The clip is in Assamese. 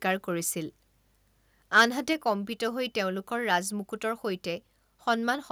স্বীকাৰ কৰিছিল, আনহাতে কম্পিত হৈ তেওঁলোকৰ ৰাজমুকুটৰ সৈতে